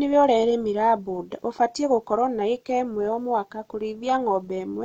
nĩwe ũrerĩmĩra boda ,ũbatie gũkorwo na ĩka imwe o mwaka kũrĩithia ng'ombe ĩmwe,